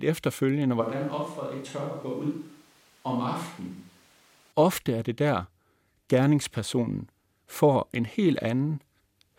efterfølgende, hvordan offret ikke tør at gå ud om aftenen. Ofte er det der, gerningspersonen får en helt anden